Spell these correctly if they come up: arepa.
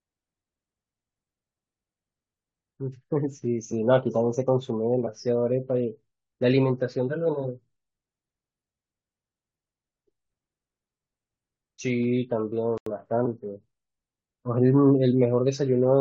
sí, sí, no, aquí también se consume demasiado arepa y la alimentación del venezolano, sí, también bastante. Es el, el mejor desayuno